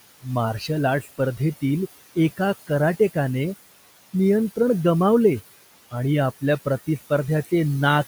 marshal art स्पर्धेतील एका कराटेकाने नियंत्रण गमावले आणि आपल्या प्रतिस्पर्ध्याचे नाकच